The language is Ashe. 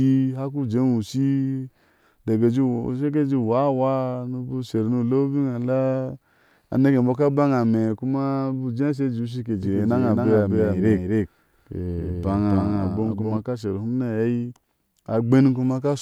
haku jéo uushi daga jé wi. she kodai, jéu uwa awaa ni ubu u sher, ni ule u bin alea, a neke mubɔɔ a ka baŋa amɛ kuma ubu je ke she jeiu ushi ke jé enaŋe a bera amɛ erek, ke baŋa. abom kuma aka sher hum ni aɛi agbén kuma aka